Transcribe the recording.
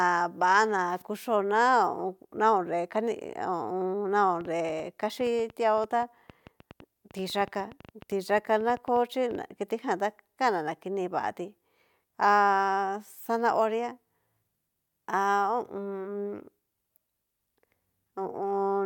va na kuxhio na nakonre kani ho o on. nahonre kaxhí tiaó tá, tiyaka tiyaka na kaó xhí kan na na kini vatí, ha zanahoria há ho o on. hu o on.